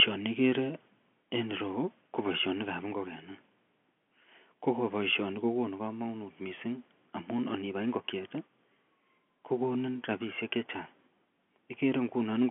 Baishoni igere en ireyu ko baishoniton ko Baishonik ab ingogenik kobaishoni kokonu kamanut mising amun onibai ingokiet kokonin rabinik chechang igere ingunon